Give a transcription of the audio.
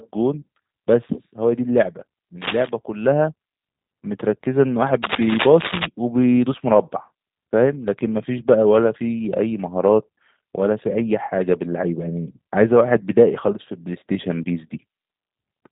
جون بس هو دي اللعبه يعني اللعبه كلها متركزه ان واحد بيباصي وبيدوس مربع فاهم لكن مفيش بقى ولا في اي مهارات ولا في اي حاجه باللعيبه يعني عايزه واحد بدائي خالص في البلاي ستيشن بيس دي